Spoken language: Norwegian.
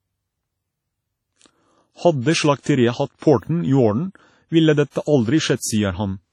- Hadde slakteriet hatt porten i orden, ville dette aldri skjedd, sier han.